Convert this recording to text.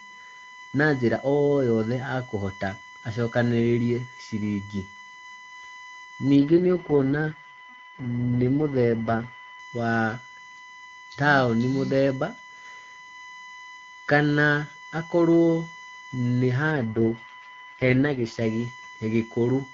na njĩra o yothe akũhota acokanĩrĩrie ciringi. Ningĩ nĩ ũkuona nĩ mũthemba wa taũni mũthemba, kana akorwo nĩ handũ hena gĩcagi gĩkũru.